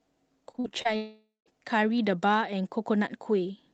Ku Chai Kari Debal and Coconut Kuih